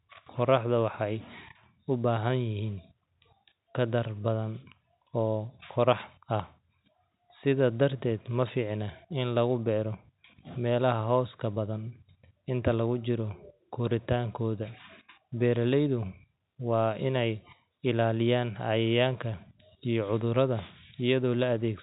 qoraxda waxee u bahan yihin kadar badan oo qorax ah sitha darteed maficna in lagu beero melaha hoska badan inta lagu jiro guritankodha beera leydu waa in ee ilaliyan cayayanka iyo cudhuradaa iyaga oo